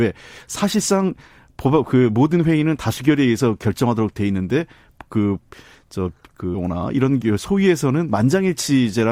왜 사실상 법그 모든 회의는 다수결에 의해서 결정하도록 돼 있는데 그 저그 경우나 이런 소위에서는 만장일치제란